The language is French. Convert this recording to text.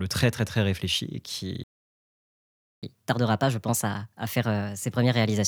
très très très réfléchi et qui tardera pas, je pense, à, à faire ses premières réalisations.